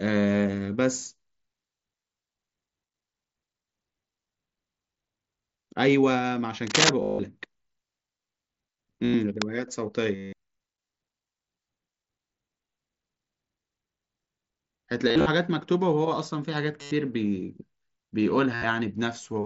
آه بس ايوه ما عشان كده بقول لك امم روايات صوتية هتلاقي له حاجات مكتوبة وهو اصلا في حاجات كتير بي بيقولها يعني بنفسه هو